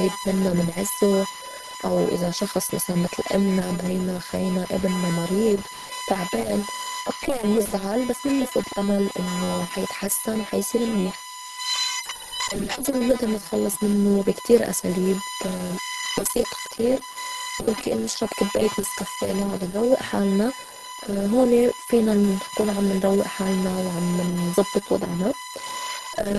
منّا منعزّو أو إذا شخص مسلاً متل إمنا، بينا، خينا، إبنّا مريض تعبان، أوكّي منزعل بس ما منفئُد الأمل إنّو حا يتحسّن وحا يصير منيح. الحُزُن منئدر نتخلّص منّو بي كتير أساليب ب- بسيطة كتير مُمكن نشرب كبّاية نسكافيه نُعُّد نروّئ حالنا هوني فينا نكون عم نروّئ حالنا وعم نزبّط وضعنا.